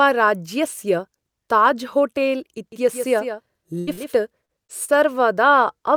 गोवाराज्यस्य ताज्होटेल् इत्यस्य लिऴ्ट् सर्वदा